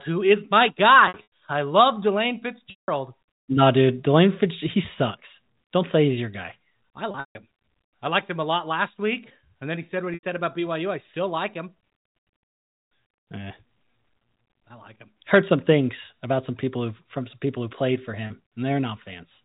who is my guy, I love Delane Fitzgerald. Nah, dude, Delane Fitzgerald, he sucks. Don't say he's your guy. I like him. I liked him a lot last week, and then he said what said about BYU. I still like him. Eh. I like him. Heard some things about some people who from some people who played for him, and they're not fans.